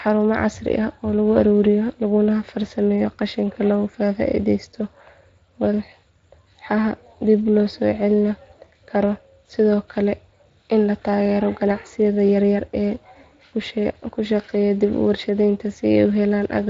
xarumo casri ah oo lagu ururiyo laguna farsameeyo qashinka si looga faa’iidaysto walxaha dib loo isticmaali karo. Sidoo kale, in la taageero ganacsiyada yaryar ee ku shaqeeya dib u warshadaynta si ay u helaan agab